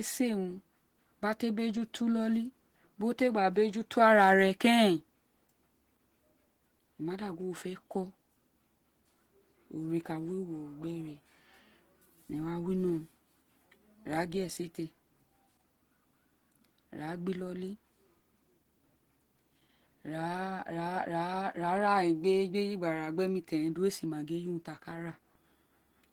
éè si éè urun bí a ti éè beju to iloli ubo te gba gbeju to ara kérèn wo ma da gun wo fé ko one ka wewe ro gbérè énè wa wino ra gi esete ra gba iloli ra ra ra ra ikarun eju eyi gbe mí teren dí uwo si ma gin eê yi urun tí a ka ra